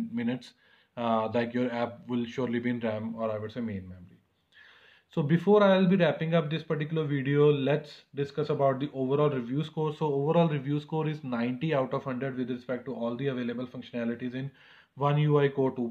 minutes. Uh, like your app will surely be in RAM or I would say main memory. So before I'll be wrapping up this particular video, let's discuss about the overall review score. So overall review score is 90 out of 100 with respect to all the available functionalities in One UI Core